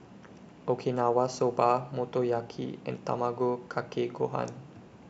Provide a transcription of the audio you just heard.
Okinawa Soba Motoyaki and Tamago Kake Gohan